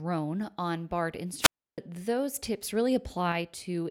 drone on barred instruments, those tips really apply to